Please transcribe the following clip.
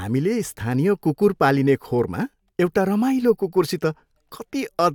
हामीले स्थानीय कुकुर पालिने खोरमा एउटा रमाइलो कुकुरसित कति